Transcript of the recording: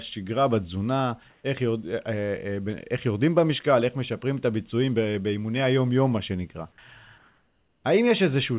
השגרה בתזונה, איך, יורד, אה, אה, איך יורדים במשקל, איך משפרים את הביצועים באימוני היום-יום, מה שנקרא. האם יש איזשהו